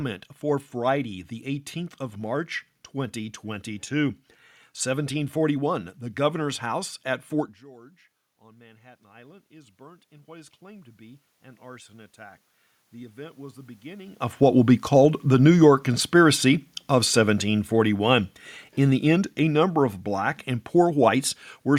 Comment for Friday, the 18th of March, 2022. 1741, the governor's house at Fort George on Manhattan Island is burnt in what is claimed to be an arson attack. The event was the beginning of what will be called the New York Conspiracy of 1741. In the end, a number of black and poor whites were